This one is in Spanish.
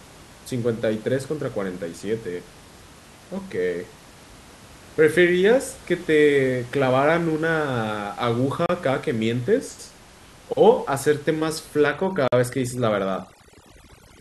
cincuenta y tres contra 47. Ok. ¿Preferirías que te clavaran una aguja cada que mientes o hacerte más flaco cada vez que dices la verdad?